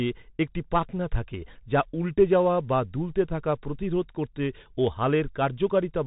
একটি পাখনা থাকে, যা উল্টে যাওয়া বা দুলতে থাকা প্রতিরোধ করতে ও হালের কার্যকারিতা